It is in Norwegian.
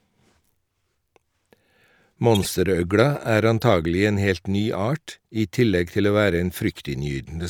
Monsterøgla er antagelig en helt ny art, i tillegg til å være en fryktinngytende